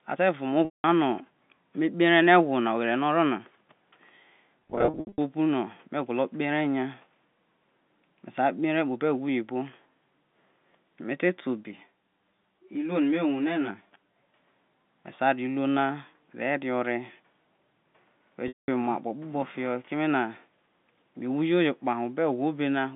A ta ruo me̱ obo̱ na no̱ ru kpe ere no egwo ria oghere no oro na agho buobu no me̱ gwolo kpe e̱ re̱ ya me sa kpa ere kpo obo egwo iyibo, yo mete to obe nuo no me wune na me̱ sa ro i uno na re orie, mere obe mu akpo kpokpo̱ fiho keme na me wo yoyo kpa ho ewo obe na,